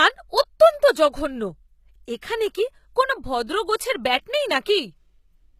মান অত্যন্ত জঘন্য। এখানে কি কোনো ভদ্র গোছের ব্যাট নেই নাকি?